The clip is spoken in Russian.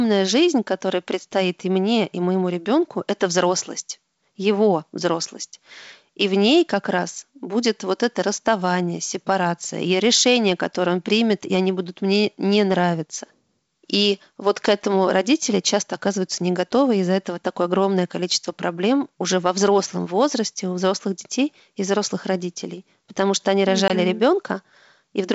жизнь, которая предстоит и мне, и моему ребенку, это взрослость, его взрослость. И в ней как раз будет вот это расставание, сепарация и решение, которое он примет, и они будут мне не нравиться. И вот к этому родители часто оказываются не готовы, из-за этого такое огромное количество проблем уже во взрослом возрасте у взрослых детей и взрослых родителей, потому что они рожали mm-hmm. ребенка, и вдруг